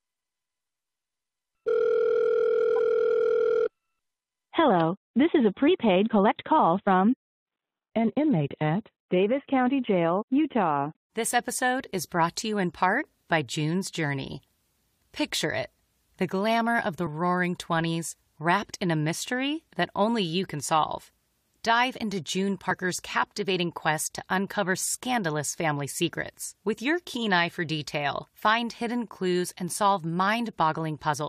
Hello, this is a prepaid collect call from an inmate at Davis County Jail, Utah. This episode is brought to you in part by June's Journey. Picture it the glamour of the roaring 20s wrapped in a mystery that only you can solve. Dive into June Parker's captivating quest to uncover scandalous family secrets. With your keen eye for detail, find hidden clues and solve mind boggling puzzles.